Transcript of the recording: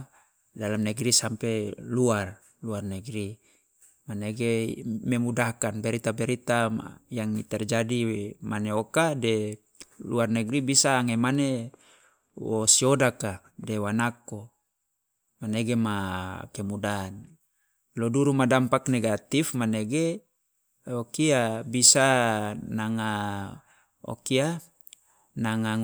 dalam negeri sampe luar luar negeri, manege memudahkan berita berita ma yang terjadi mane oka de luar negeri bisa ange mane wo si odaka de wa nako, manege ma kemudahan. Loduru ma dampak negatif manege kia bisa nanga o kia nanga